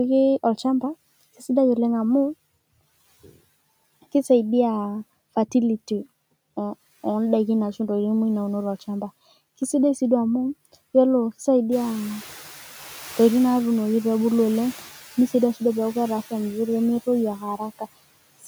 olchamba kesidai oleng' amu kisaidia ferility oo o ndaikin ashu intokitin muj nauno tolchamba, kisidai sii duo amu iyiolo kisaidia intokitin naatunoki peebulu oleng', nisadiai sii duo peeku keeta afya mzuri peemetoyu ake haraka.